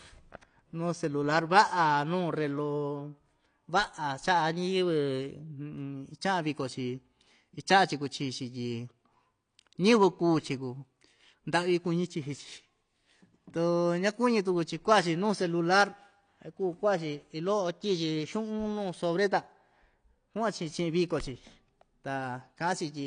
nuu celular vaꞌa nuu reloo vaꞌa chaꞌa ñiyɨvɨ ichaꞌan viko‑chi ichaꞌa‑chi kuchii‑chi tyi ñiyɨvɨ kuu‑chi kuu ndaꞌvi kuñi‑chi jichi tuu ñakuñi tuku‑chi kuaꞌa‑chi nuu celular ikuu kuaꞌa‑chi iin loꞌo ityiꞌi‑chi xuꞌun nuu nuu sobre ta kuaꞌan‑chi chiꞌin viko‑chi ta kaꞌa‑chi tyi